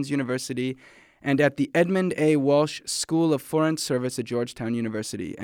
University and at the Edmund A. Walsh School of Foreign Service at Georgetown University,